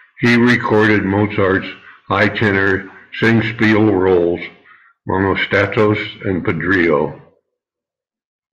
He recorded Mozart's high-tenor "Singspiel" roles, Monostatos and Pedrillo.